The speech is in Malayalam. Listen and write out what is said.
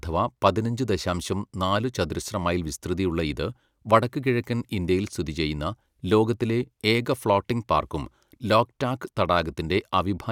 അഥവാ പതിനഞ്ച് ദശാംശം നാല് ചതുരശ്ര മൈൽ വിസ്തൃതിയുള്ള ഇത്, വടക്കുകിഴക്കൻ ഇന്ത്യയിൽ സ്ഥിതിചെയ്യുന്ന ലോകത്തിലെ ഏക ഫ്ലോട്ടിംഗ് പാർക്കും ലോക്ടാക് തടാകത്തിന്റെ അവിഭാജ്യ